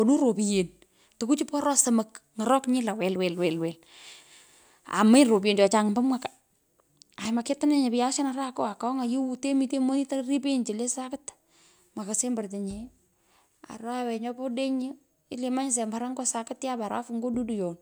kony ropyen tukucho po oroo somok, ng’orokinyi; to welwel aomenyi ropyen cho chang ombo mwaka. Aai moketononyi nye viasian araaku akong’a ku temitenenyi monitone ripenyi chu le samit, mokosemberchi nye, arawe nyopo odeny ilimanyi sembara nyo sakityu barafu ngo dudoyon,